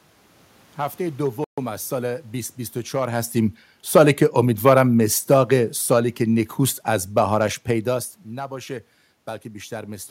هفته دوم از سال 2024 هستیم سالی که امیدوارم مستاق سالی که نکوست از بهارش پیداست نباشه بلکه بیشتر مستاق